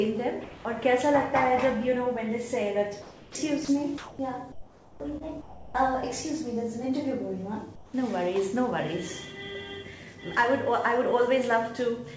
name them? Or कैसा लगता है जब you know when they say that, excuse me? Yeah. Uh, excuse me, there's an interview going on. No worries, no worries. I would I would always love to